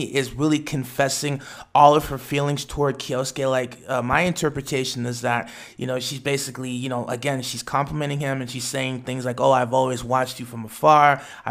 is really confessing all of her feelings toward Kyosuke. Like uh, my interpretation is that you know she's basically you know again she's complimenting him and she's saying things like, "Oh, I've always watched you from afar.